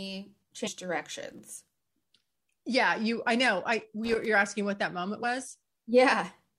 me change directions. Yeah, you, I know. I, you're asking what that moment was? Yeah.